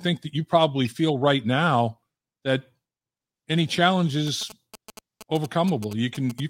think that you probably feel right now that any challenge is overcomable. You can you